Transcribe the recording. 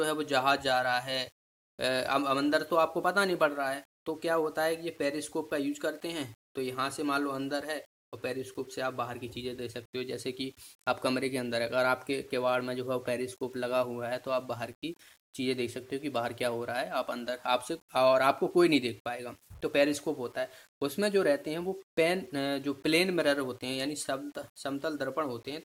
है वो जहाज जा रहा है अब अंदर तो आपको पता नहीं पड़ रहा है तो क्या होता है कि ये पेरिस्कोप का यूज करते हैं तो यहाँ से मान लो अंदर है और पेरिस्कोप से आप बाहर की चीज़ें देख सकते हो जैसे कि आप कमरे के अंदर है अगर आपके किवाड़ में जो है पेरिस्कोप लगा हुआ है तो आप बाहर की चीज़ें देख सकते हो कि बाहर क्या हो रहा है आप अंदर आपसे और आपको कोई नहीं देख पाएगा तो पेरिस्कोप होता है उसमें जो रहते हैं वो पेन जो प्लेन मिरर होते हैं यानी समतल दर्पण होते हैं